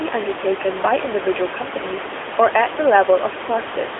be undertaken by individual companies or at the level of clusters